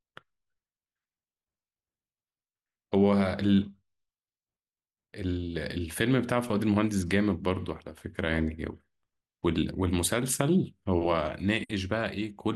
هو ال... ال... الفيلم بتاع فؤاد المهندس جامد برضو على فكرة يعني وال- والمسلسل هو ناقش بقى ايه